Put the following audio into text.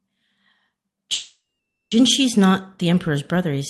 Jinshi's not the emperor's brother; he's